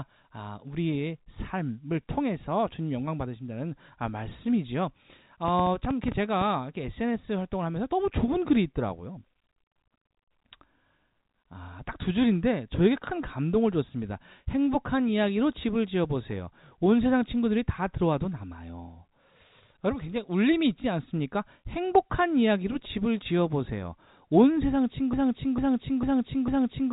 아, 우리의 삶을 통해서 주님 영광 받으신다는 아, 말씀이지요. 어, 참 이렇게 제가 이렇게 SNS 활동을 하면서 너무 좁은 글이 있더라고요. 아, 딱 두 줄인데 저에게 큰 감동을 줬습니다. 행복한 이야기로 집을 지어보세요. 온 세상 친구들이 다 들어와도 남아요. 여러분 굉장히 울림이 있지 않습니까? 행복한 이야기로 집을 지어보세요. 온 세상 친구들이